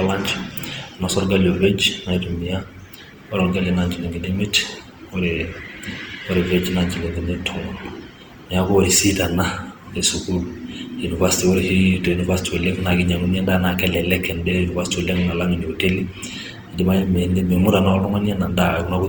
lunch orgali o vej aitumia ore orgali naa inchilingini imiet ore vej naa nchilingini tomon neeku erisit ena esukuul university. ore oshi te university oleng naa kinyang'uni endaa naa kelelek endaa e university oleng alang ene hoteli mimut tenakata oltung'ani ena daa ekina kuti